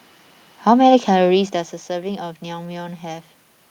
how many calories does a serving of Naengmyeon have